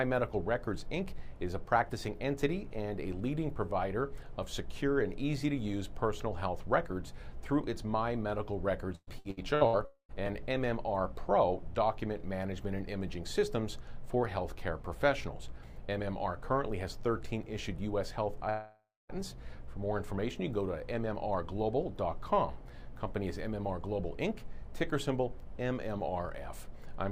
Medical Records Inc. is a practicing entity and a leading provider of secure and easy to use personal health records through its My Medical Records PHR and MMR Pro document management and imaging systems for healthcare professionals. MMR currently has 13 issued U.S. health patents. For more information, you go to mmrglobal.com. Company is MMR Global Inc., ticker symbol MMRF. I'm